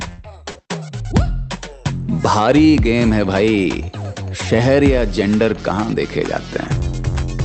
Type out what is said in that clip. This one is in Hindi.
भारी गेम है भाई शहर या जेंडर कहां देखे जाते हैं